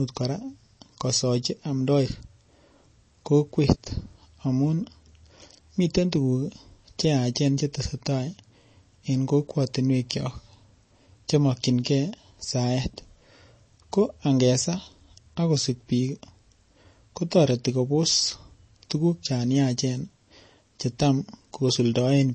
kora kosochi omdoik kokwet amun miten tukuk cheyachen cheteseitai en kokwotinwek cho chemokchingei saet ko angesaa akosik biik kotoreti kobos tukuk chon yachen chetam kosuldoen